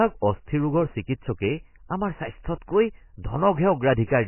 অস্থিৰোগৰ চিকিৎসকেই আমাৰ স্বাস্থ্যতকৈ ধনকহে অগ্ৰাধিকাৰ